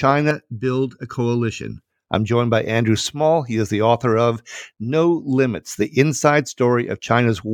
China Build a Coalition? I'm joined by Andrew Small. He is the author of No Limits The Inside Story of China's